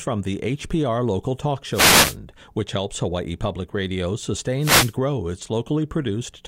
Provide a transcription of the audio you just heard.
from the HPR Local Talk Show Fund, which helps Hawaii Public Radio sustain and grow its locally produced